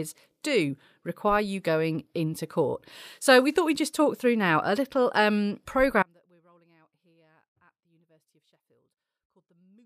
do require you going into court. So we thought we'd just talk through now a little um, program Moot